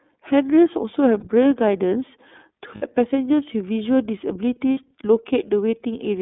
handrails also have braille guidance to help passengers with visual disabilities locate the waiting